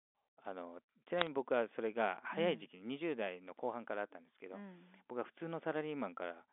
あのちなみに僕はそれが早い時期に、20代の後半からあったんですけど、僕は普通のサラリーマンから